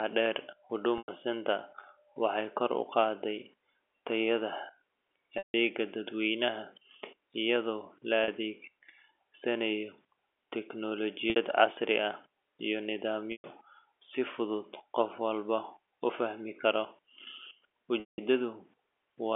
dheer, Huduma Centre waxay kor u qaaday tayada adeegga dadweynaha iyadoo la adeegsanayo tiknoolajiyad casri ah iyo nidaamyo si fudud qof walba u fahmi karo. Ujeeddadu waa